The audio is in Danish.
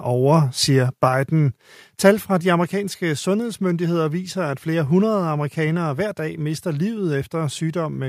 over, siger Biden. Tal fra de amerikanske sundhedsmyndigheder viser, at flere hundrede amerikanere hver dag mister livet efter sygdom med